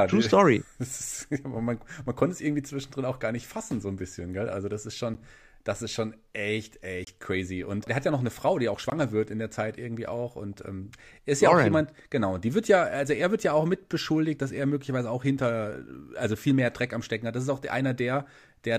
ja. True die, Story. Ist, man, man konnte es irgendwie zwischendrin auch gar nicht fassen, so ein bisschen, gell? Also das ist schon, das ist schon echt, echt crazy. Und er hat ja noch eine Frau, die auch schwanger wird in der Zeit irgendwie auch. Und ähm, ist Lauren. ja auch jemand, genau, die wird ja, also er wird ja auch mit beschuldigt, dass er möglicherweise auch hinter, also viel mehr Dreck am Stecken hat. Das ist auch einer der, der